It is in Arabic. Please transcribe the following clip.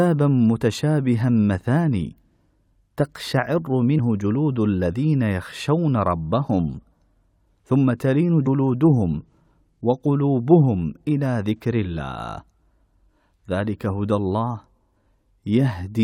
كتابا متشابها مثاني تقشعر منه جلود الذين يخشون ربهم ثم تلين جلودهم وقلوبهم الى ذكر الله ذلك هدى الله يهدي